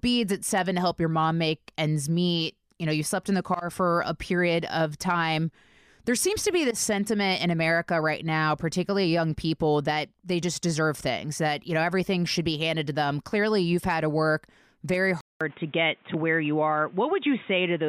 beads at seven to help your mom make ends meet. You know, you slept in the car for a period of time. There seems to be this sentiment in America right now, particularly young people, that they just deserve things, that, you know, everything should be handed to them. Clearly, you've had to work very hard to get to where you are. What would you say to those